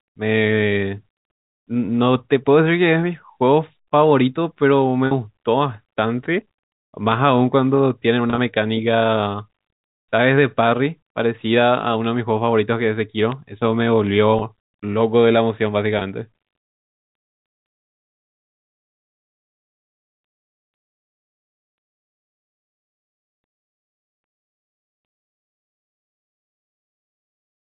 Me... No te puedo decir que es mi juego favorito, pero me gustó bastante. Más aún cuando tienen una mecánica, ¿sabes? De parry, parecida a uno de mis juegos favoritos que es Sekiro. Eso me volvió loco de la emoción, básicamente.